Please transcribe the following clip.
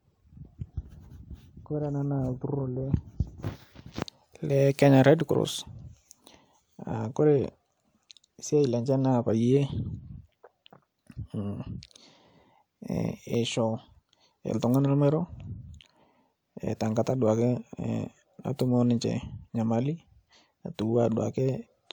Kore ana lturur le Kenya red cross Kore siai lenche naa payie echo ltunganak lmairo tenkata duake natumo ninche nyamali atua duake